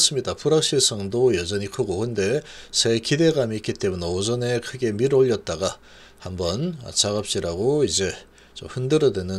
그렇습니다. 불확실성도 여전히 크고 근데 새 기대감이 있기 때문에 오전에 크게 밀어올렸다가 한번 작업질하고 이제 좀 흔들어대는